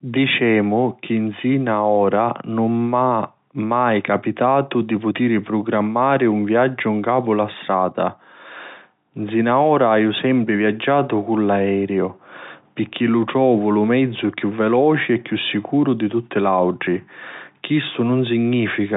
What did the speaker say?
dicemu chi nsina a ora nun m'ha capitatu di putiri prugrammari un viaggiu ncapu la strata. Nsina a ora aiu sempri viaggiatu cu l'aeriu pirchì lu trovu lu mezzu chiù veloci e chiù sicuru di tutti l'autri. Chistu nun significa